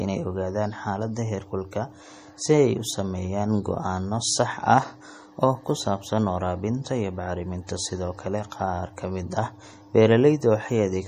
inay ogaadaan xaalada heerkulka si ay u sameeyaan go'aano sax ah oo ku saabsan waraabinta iyo bacriminta. Sidoo kale, qaar ka mid ah beeraleyda waxay